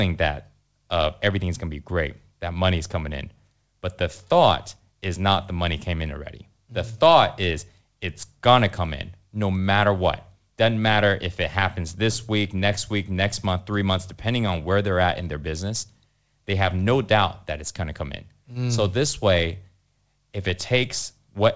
that uh, everything's gonna be great, that money's coming in but the thought is not the money came in already. The mm-hmm. thought is it's gonna come in no matter what. Doesn't matter if it happens this week, next week, next month, three months, depending on where they're at in their business, they have no doubt that it's gonna come in. Mm. So this way, if it takes